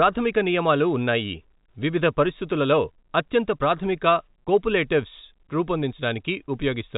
ప్రాథమిక నియమాలు ఉన్నాయి, వివిధ పరిస్థితులలో అత్యంత ప్రాథమిక కోపులేటివ్స్ రూపొందించడానికి ఉపయోగిస్తారు.